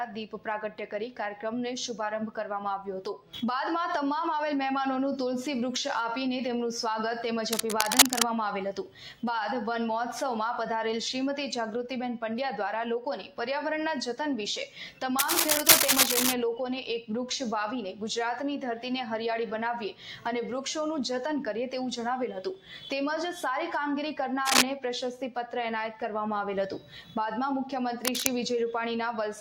દીપ પ્રાગટ્ય કરી કાર્યક્રમને શુભારંભ કરવામાં આવ્યો હતો બાદમાં તમામ આવેલ મહેમાનોનું તુલસી વૃક્ષ આપીને તેમનું સ્વાગત તેમજ અભિવાદન કરવામાં આવેલ હતું બાદ વન મહોત્સવમાં પધારેલ શ્રીમતી જાગૃતિબેન પંડ્યા દ્વારા લોકોને પર્યાવરણના જતન વિશે તમામ ખેડૂતો તેમજ અન્ય લોકોને એક વૃક્ષ વાવીને ગુજરાતની ધરતીને હરિયાળી બનાવીએ અને વૃક્ષોનું જતન કરીએ તેવું જણાવેલ હતું તેમજ સારી કામગીરી કરનારને પત્ર એનાયત કરવામાં આવેલ હતું બાદમાં મુખ્યમંત્રી શ્રી વિજય રૂપાણીના